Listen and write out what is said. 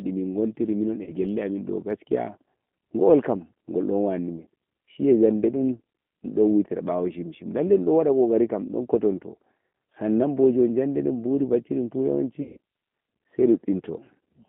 demin gondi gol kam gol ɗon wanni mi shiya jade ɗum ɗon wutira bawo bawo sannan bo jandeden yawamchi dum don dubdinto.